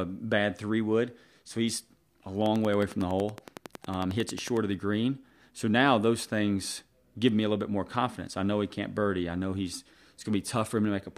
a bad three wood, so he's a long way away from the hole, um, hits it short of the green. So now those things give me a little bit more confidence. I know he can't birdie. I know he's it's going to be tough for him to make a